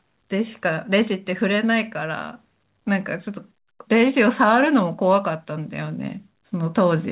でしかレジって触れないから、なんかちょっとレジを触るのも怖かったんだよね。その当時、